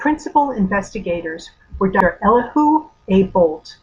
Principal Investigators were Doctor Elihu A. Boldt